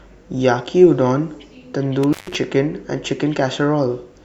Yaki Udon Tandoori Chicken and Chicken Casserole